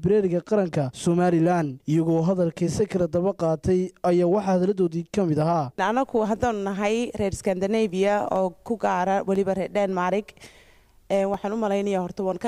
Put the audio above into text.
laibareeriga qaranka somalilan iyagoo hadalkiisa kala daba qaatay ayaa waxaa hadaladoodii ka mid ahaa anagu haddaanu nahay reer skandinabiya oo ku gaara weliba reer dhenmarig waxaan u malaynayaa horta waan ka